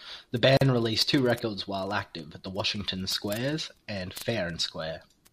The band released two records while active; "The Washington Squares" and "Fair and Square".